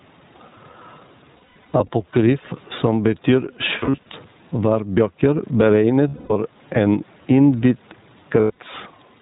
Apokryf, som betyr skjult, var bøker beregnet for en innvidd krets.